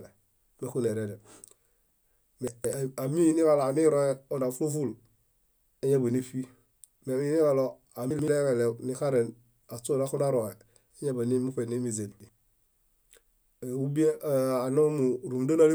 mekuneereɭew aminiġalo aniroe ona fúlu fúlu, eñaḃaneṗi aminiġalo aɭeġeɭew nixaren aśõnakunaroe eñaḃamuṗe némiźeli ubiẽ anoomu runda